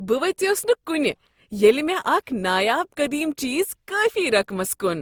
بہ ویژیوس نہ کُنہ ییٚلہ مےٚ اکھ نایاب قدیم چیز کٲفی رقمس کُن۔